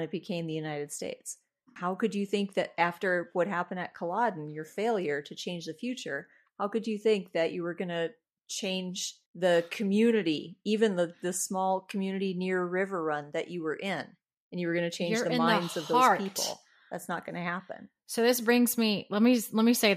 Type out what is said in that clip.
it became the United States. How could you think that after what happened at Culloden, your failure to change the future, how could you think that you were going to change the community, even the, the small community near River Run that you were in? And you were going to change You're the minds the of those people. That's not going to happen. So this brings me. Let me let me say